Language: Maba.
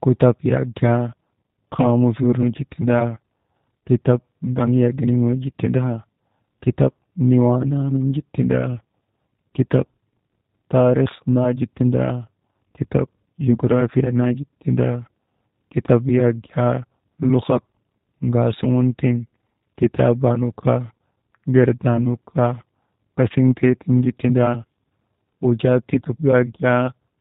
Kutap yak jaa kaamus wirnu ju tindaa, kitap baŋiyak giniŋnu ju tindaa, kitap siwaa naa nu ju tindaa, kitap taarih naa ju tindaa, kitap jograpiya naa ju tindaa, kitap yak jaa luhak ŋaasuŋun tiŋ kitaabaa nu kaa, gerdaa nuu kaa gasiŋtee nu ju tindaa, wujaa kutup yak jaa